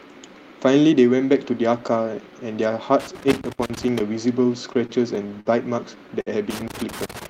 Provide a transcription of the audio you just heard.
finally they went back to their car and their hearts ached upon seeing the visible scratches and bite marks that had been inflicted